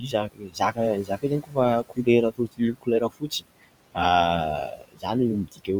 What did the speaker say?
zaka zaka, io zany koa fa couleur fotsy couleur fotsy ah zany midika